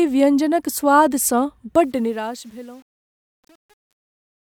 व्यंजनक स्वादसँ बड़ निराश भेलहुँ जखन कि ई